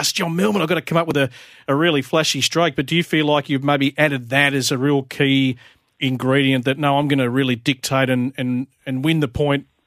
John Millman? I've got to come up with a, a really flashy stroke. But do you feel like you've maybe added that as a real key ingredient that no, I'm going to really dictate and, and, and win the point